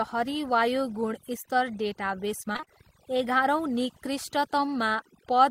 सहरी वायु गुणस्तर डेटाबेसमा एघारौँ निकृष्टतममा पद